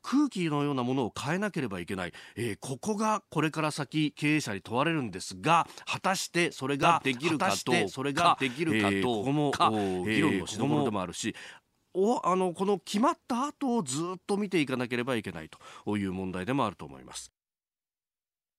空気のようなものを変えなければいけない、えー、ここがこれから先経営者に問われるんですが果たしてそれができるかどうか、えー、ここも議論のしどころでもあるしおあのこの決まった後をずっと見ていかなければいけないという問題でもあると思います。